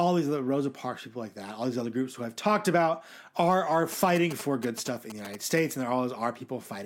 all these other Rosa Parks people like that, all these other groups who I've talked about are are fighting for good stuff in the United States, and there always are people fighting